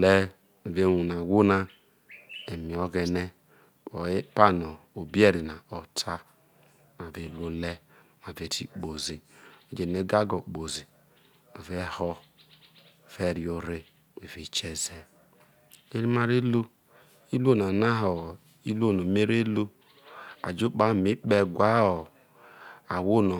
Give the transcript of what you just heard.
whe̠ve̠ wuhre ahwo na eme oghe woho epuno obe eri o ta ma ve̠ ho̠ me̠ ve̠ re ore meve kiezo ere mare iruo nana ho̠ iruo no me̠re ru ajokpano me kpoho egwue aho no